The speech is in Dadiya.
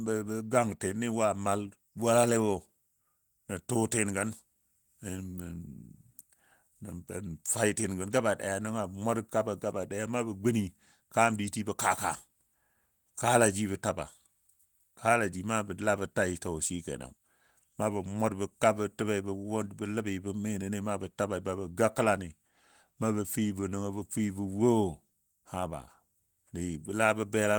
be gangtini wo a mal bolalewo nən tʊʊtɨn gən nən faitingən gaba daya nənga mʊr gaba gaba daya naa bɔ gunni kam ditɨn bɔ kaka kalaji bə taba, kala ji ma bə tai to shikenan. Nabə mʊr bɔ kabɔ tibe bɔ ləbi bə menene na bə tabai babɔ ga kəlani na bə fəi bə wo haba, di la bə bela